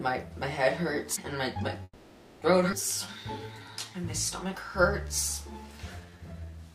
my, my head hurts and my, my throat hurts and my stomach hurts.